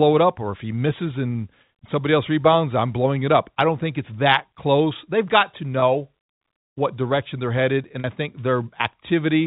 blow it up. Or if he misses and somebody else rebounds, I'm blowing it up. I don't think it's that close. They've got to know what direction they're headed, and I think their activity